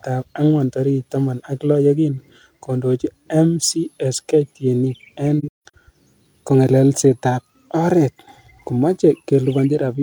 angwan tarigit taman ak loo yekin kondochi MCSK tienik en kong'elelset ab oret komoche keliponyi